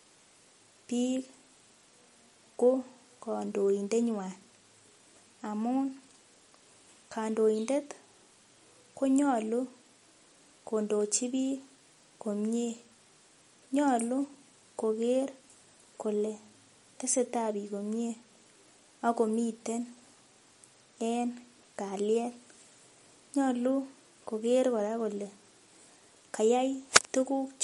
biik ko kandoindenywan amun kandoindet konyalu kondochi biik komie. Nyalu koger kole teseta biik komie ak komiten en kalyet. Nyalu koger kora kole kayai tuguk